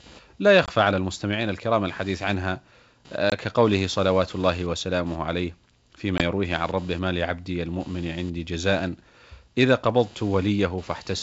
لا يخفى على المستمعين الكرام الحديث عنها آه، كقوله صلوات الله وسلامه عليه فيما يرويه عن ربه ما لعبدي المؤمن عندي جزاء اذا قبضت وليه فاحتسبه